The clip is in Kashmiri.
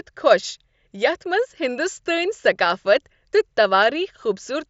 خوش یتھ منٛز ہندوستٲنۍ ثقافت تہٕ توٲریخ خوبصورتی